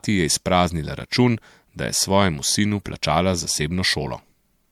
je izpraznila račun, da je svojemu sinu plačala zasebno šolo.